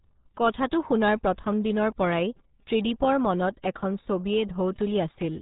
কথাটো শুনাৰ প্ৰথম দিনৰ পৰাই ত্ৰিদীপৰ মনত এখন ছবিয়ে ঢৌ তুলি আছিল